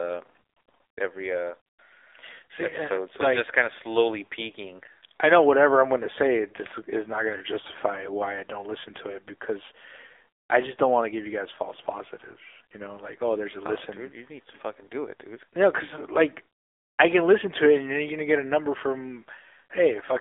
uh every uh See, uh, episode. So like, it's just kind of slowly peaking. I know whatever I'm going to say, this is not going to justify why I don't listen to it because I just don't want to give you guys false positives. You know, like oh, there's a oh, listen. Dude, you need to fucking do it, dude. No, because like I can listen to it, and you're gonna get a number from, hey,